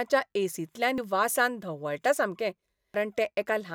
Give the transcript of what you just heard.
ए. सींतल्यान वासान धवळटा सामकें कारण तें एका